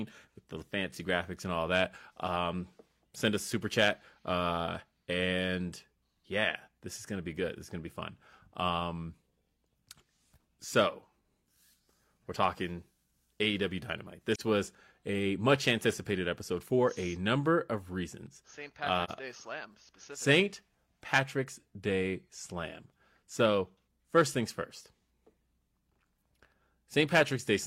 with the fancy graphics and all that, um, send us a super chat. Uh, and yeah, this is going to be good. This is going to be fun. Um, so we're talking AEW Dynamite. This was a much anticipated episode for a number of reasons. St. Patrick's uh, Day Slam, specifically. St. Patrick's Day Slam. So, first things first St. Patrick's Day